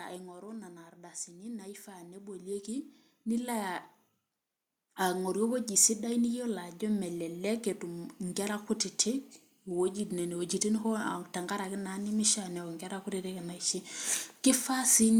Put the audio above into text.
aingoru nena ardasini naifaa nebolieki ,nilo aingoru eweji sidai niyiolo ajo metum nkera kutitik tenkaraki naa nemishaa neok kutitik inaishi, keifaa sii